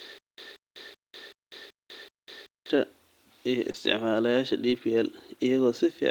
iyo isticmaalayaasha DPL, iyagoo si fiican